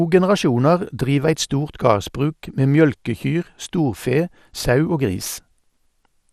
generasjonar driv eit stort gardsbruk med mjølkekyr, storfe, sau og gris.